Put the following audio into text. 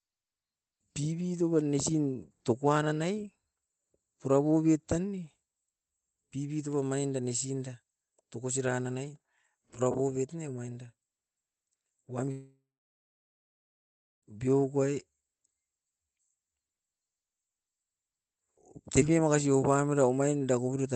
pibitou banesin tokuan nanai purapobit tan ne pibitoko omainda nesinda. Toko siran nanai porapoubit ne omainda, wamsin biokoi tepe makasi oupamera omainda kopurio